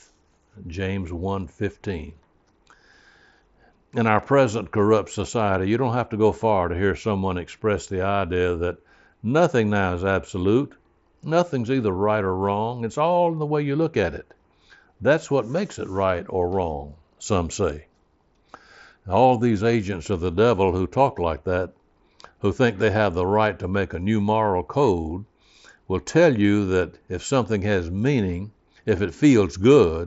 James 1:15. In our present corrupt society, you don't have to go far to hear someone express the idea that nothing now is absolute. Nothing's either right or wrong. It's all in the way you look at it. That's what makes it right or wrong, some say. all these agents of the devil who talk like that, who think they have the right to make a new moral code, will tell you that if something has meaning, if it feels good,